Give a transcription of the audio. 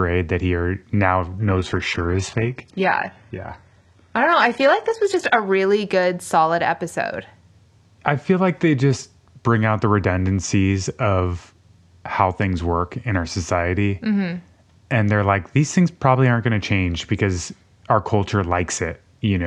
charade that he er, now knows for sure is fake. Yeah. Yeah. I don't know. I feel like this was just a really good, solid episode. I feel like they just bring out the redundancies of how things work in our society. Mm-hmm. And they're like, these things probably aren't going to change because our culture likes it, you